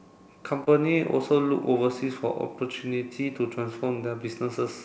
company also looked overseas for opportunity to transform their businesses